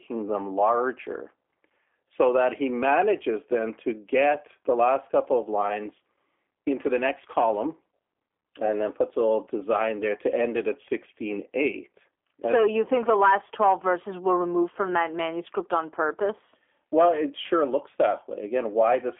making them larger, so that he manages then to get the last couple of lines into the next column and then puts a little design there to end it at 16.8. So you think the last 12 verses were removed from that manuscript on purpose? Well, it sure looks that way. Again, why does